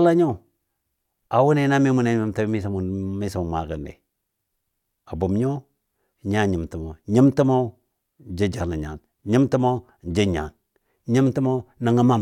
nyo a wʊnɨ na mi mʊ nən nyimtəmi miso mʊ maa gənne, a bʊm nyo nya, nyimtəmɔ, nyimtəmo jəjalən nyan, nyimtəmɔ n jə nyan, nyimtəmɔ nəngɔ n mamɔ